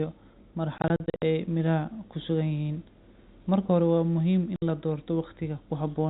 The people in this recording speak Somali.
iyo marxaladda ay midhaha ku sugan yihiin. Marka hore, waa muhiim in la doorto waqtiga ku habboon